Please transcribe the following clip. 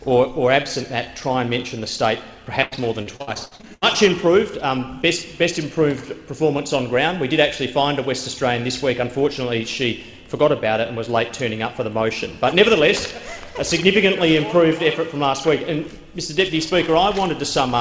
or, or, absent that, try and mention the state perhaps more than twice. Much improved, um, best, best improved performance on ground. We did actually find a West Australian this week. Unfortunately, she forgot about it and was late turning up for the motion. But nevertheless, a significantly improved effort from last week. And, Mr Deputy Speaker, I wanted to sum